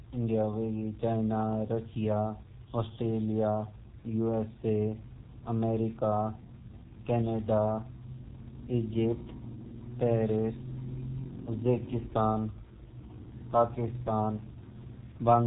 भारत, चीन, Bangladesh, Pakistan, America, Switzerland, England, USA, Netherland, Poland,